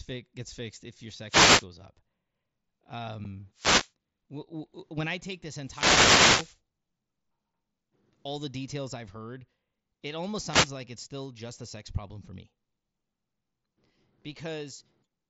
fi- gets fixed if your sex life goes up. Um, w- w- when I take this entire call, all the details I've heard, it almost sounds like it's still just a sex problem for me. Because